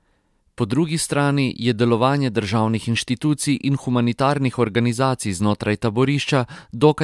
Po drugi strani je delovanje državnih inštitucij in humanitarnih organizacij znotraj taborišča dokaj